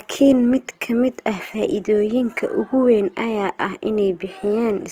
laakiin mid ka mid ah faa'iidooyinka ugu weyn ayaa ah inay bixiyaan